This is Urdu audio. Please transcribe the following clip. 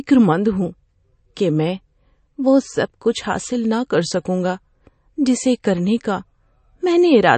فکر مند ہوں کہ میں وہ سب کچھ حاصل نہ کر سکوں گا جسے کرنے کا میں نے ارادہ